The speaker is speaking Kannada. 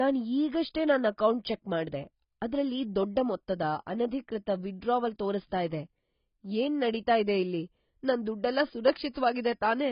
ನಾನ್‌ ಈಗಷ್ಟೇ ನನ್ ಅಕೌಂಟ್ ಚೆಕ್‌ ಮಾಡ್ದೆ..‌ ಅದ್ರಲ್ಲಿ ದೊಡ್ಡ ಮೊತ್ತದ, ಅನಧಿಕೃತ ವಿದ್‌ಡ್ರಾವಲ್ ತೋರಿಸ್ತಾ ಇದೆ. ಏನ್‌ ನಡೀತಾ ಇದೆ ಇಲ್ಲಿ? ನನ್ ದುಡ್ಡೆಲ್ಲ ಸುರಕ್ಷಿತ್ವಾಗಿದೆ ತಾನೇ?